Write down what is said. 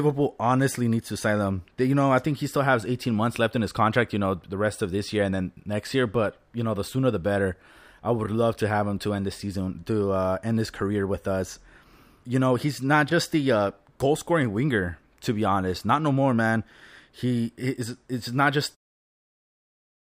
Liverpool honestly needs to sign him. They, you know, I think he still has 18 months left in his contract, you know, the rest of this year and then next year, but you know, the sooner the better. I would love to have him to end the season, to uh, end his career with us. You know, he's not just the uh, goal scoring winger. To be honest, not no more, man. He is. It's not just a winger. It's